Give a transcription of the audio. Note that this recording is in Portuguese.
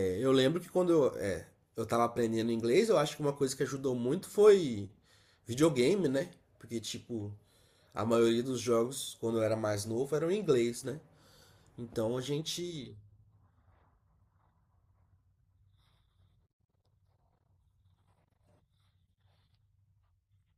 eu lembro que quando eu, é, eu tava aprendendo inglês, eu acho que uma coisa que ajudou muito foi videogame, né? Porque, tipo, a maioria dos jogos, quando eu era mais novo, eram em inglês, né? Então a gente.